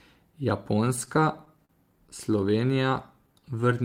Japonska, Slovenija,